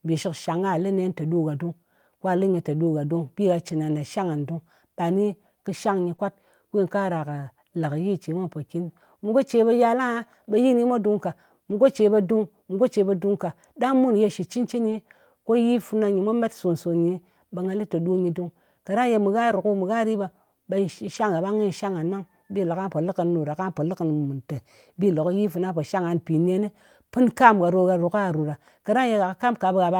Mbì shɨkshang kà lɨ nen tè ɗo gha dung. Kwa lɨ nyɨ te ɗo gha dung. Ɓi gha cɨn ngan ɗa shang ngan dung. Ɓa ni kɨ shang nyɨ kwat, ɓe kɨ kara lɨ kɨ yi ce mwa mpokin. Mɨ go ce ɓe yal aha, ɓe yi kɨni mwa dung ka. Mɨ go ce ɓe dung. Mí go ce ɓe dung ka. Ɗang mun ne ye shɨ cɨnci ɗang yi fana nyɨ mwa met sòn-sòn nyi, ɓe nga lɨ te ɗo nyɨ dung. Kaɗang ye mɨ gha rù ko mɨ gha ɗi ɓe nyɨ shang gha ɓang, ko nyɨ shang ngan ɓang. Bi lè kwa po lɨ kɨni ɗo ɗa. Ka po lɨ kɨnɨ nwùn te, bi le ko yi fana fo shang ngan, mpì nenɨ pɨn kam gha ɗo gha rù kwà rù ɗa. Kɑɗang ye gha kɨ kam ka, ɓe gha ɓa